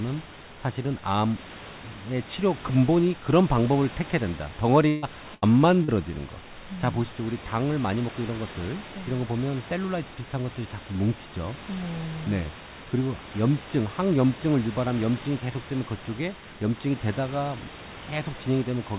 사실은 암의 치료 근본이 그런 방법을 택해야 된다. 덩어리가 안 만들어지는 거. 음. 자 보십시오. 우리 당을 많이 먹고 이런 것들 네. 이런 거 보면 셀룰라이트 비슷한 것들이 자꾸 뭉치죠. 음. 네. 그리고 염증, 항염증을 유발하면 염증이 계속되면 그쪽에 염증이 되다가 계속 진행이 되면 거기